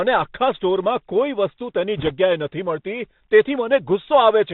આખા સ્ટોરમાં કોઈ વસ્તુ તેની જગ્યાએ નથી મળતી, તેથી મને ગુસ્સો આવે